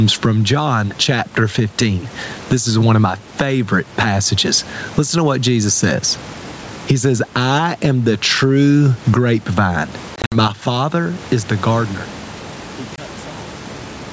from John chapter 15. This is one of my favorite passages. Listen to what Jesus says. He says, I am the true grapevine, and my Father is the gardener. He cuts off every